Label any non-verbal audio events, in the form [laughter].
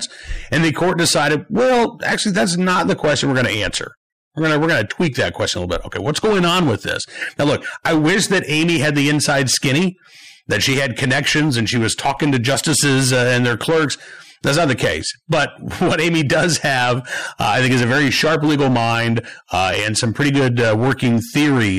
And the court decided, well, actually, that's not the question we're going to answer. We're gonna we're gonna tweak that question a little bit. Okay, what's going on with this? Now, look, I wish that Amy had the inside skinny, that she had connections and she was talking to justices uh, and their clerks. That's not the case. But [laughs] what Amy does have, uh, I think, is a very sharp legal mind uh, and some pretty good uh, working theories